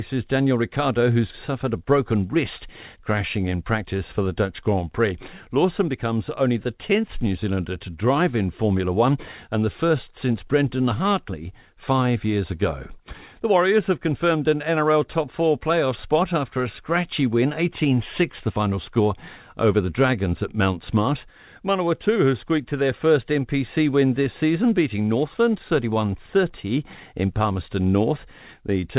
Daniel Ricciardo, who's suffered a broken wrist crashing in practice for the Dutch Grand Prix. Lawson becomes only the 10th New Zealander to drive in Formula One and the first since Brendan Hartley five years ago. The Warriors have confirmed an NRL top four playoff spot after a scratchy win, 18 6 the final score over the Dragons at Mount Smart. Manawatu, who squeaked to their first NPC win this season, beating Northland 31 30 in Palmerston North. The